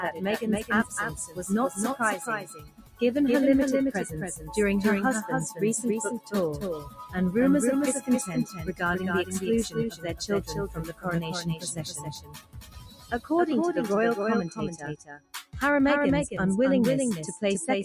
added that Meghan's absence was not surprising, given her limited presence during her husband's recent book tour, and rumors of discontent regarding the exclusion of their children from the coronation procession. According to the royal commentator, Harry Meghan's unwillingness to play second